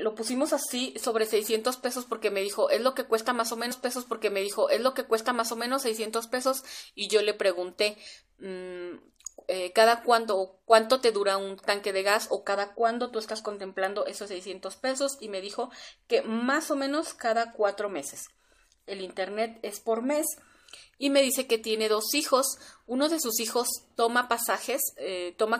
lo pusimos así sobre 600 pesos porque me dijo, es lo que cuesta más o menos 600 pesos. Y yo le pregunté, mm, eh, cada cuánto, cuánto te dura un tanque de gas o cada cuándo tú estás contemplando esos 600 pesos y me dijo que más o menos cada cuatro meses. El internet es por mes y me dice que tiene dos hijos. Uno de sus hijos toma pasajes, eh, toma